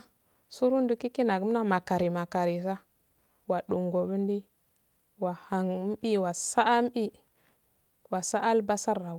surundi kiki no nan makani makanza wadungorondi wa hanmbi wasaheen asa albasar